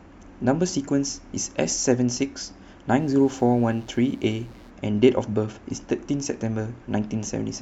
Number sequence IS S seven six nine Zero four one three A and Date of birth IS thirteen September nineteen seventy